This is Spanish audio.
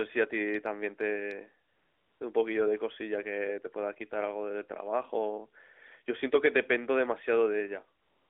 sé si a ti también te Un poquillo de cosilla que te pueda quitar algo de trabajo. Yo siento que dependo demasiado de ella.